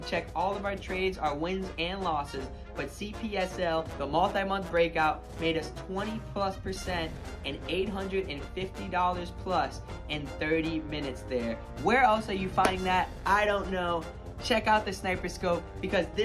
check all of our trades, our wins and losses. But CPSL, the multi-month breakout, made us 20 plus percent and $850 plus in 30 minutes there. Where else are you finding that? I don't know check out the sniper scope because this